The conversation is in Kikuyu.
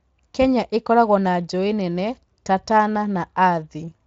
Kenya ĩkoragwo na njũũĩ nene ta Tana na Athi.